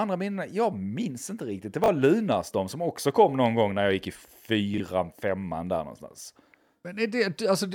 andra minnena, jag minns inte riktigt. Det var Lunarstorm som också kom någon gång när jag gick i fyran, femman där någonstans. Men är det, alltså,